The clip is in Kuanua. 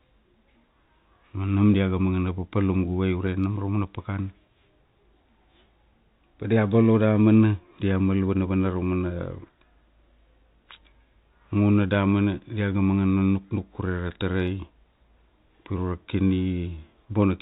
Ma nam diaga mangana papalum guvai ure nam ra mana pakana, ba dia bolo damana, dia mal vanvana ra mana, nguna damana, dia ga ,mangana nuknuk ure ra tarai, ure ra kini, bona